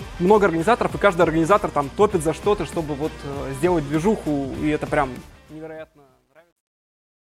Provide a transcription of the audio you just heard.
Много организаторов, и каждый организатор там топит за что-то, чтобы вот э, сделать движуху, и это прям невероятно нравится, заряжает.